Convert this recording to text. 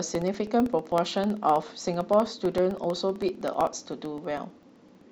significant proportion of Singapore students also beat the odds to do well